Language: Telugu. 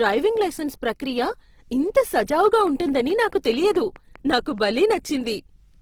డ్రైవింగ్ లైసెన్స్ ప్రక్రియ ఇంత సజావుగా ఉంటుందని నాకు తెలియదు. నాకు భలే నచ్చింది!